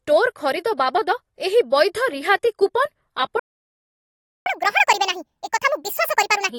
Store ଖରିଦ ବାବଦ ଏହି ବୈଧ ରିହାତି କୁପନ୍ ଆପଣ ଗ୍ରହଣ କରିବେ ନାହିଁ, ଏକଥା ମୁଁ ବିଶ୍ୱାସ କରିପାରୁନାହିଁ।